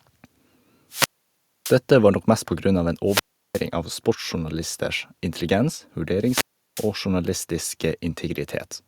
Dette var nok mest på grunn av en av sportsjournalisters intelligens , vurderingsevne og journalistiske integritet.